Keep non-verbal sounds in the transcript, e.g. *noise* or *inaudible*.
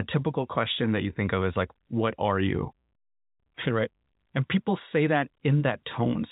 the typical question that you think of is like, what are you? *laughs* right. And people say that in that tone